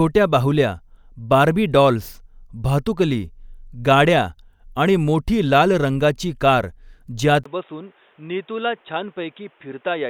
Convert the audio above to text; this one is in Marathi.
छोटया बाहुल्या, बार्बी डॉल्स, भातुकली, गाडया आणि मोठी लाल रंगाची कार ज्यात बसून नीतूला छानपैकी फिरता